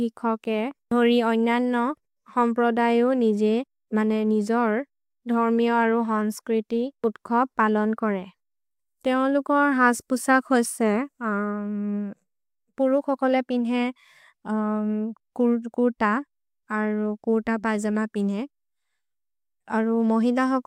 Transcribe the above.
हिखोके, न्होरि, ओज्ननोक्, होम्प्रोदयु, निजे, मने निजोर्, धोर्मियो, अरु हन्स्क्रिति, उत्खोब्, पलोन् कोरे। तेओलुकर् हस् पुस खोसे, पुरुक् ओकोले पिन्हे कुर्त, अरु कुर्त बजम पिन्हे। अरु मोहिद